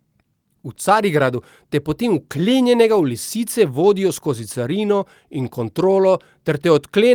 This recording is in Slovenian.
V Carigradu te potem vklenjenega v lisice vodijo skozi carino in kontrolo ter te odklenejo